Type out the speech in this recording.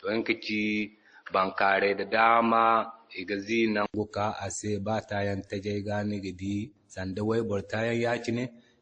To iga ka ci bankaray da dama iga zii nangu kaa ase ba tayan tajay ga sanda waybora tayan ya kine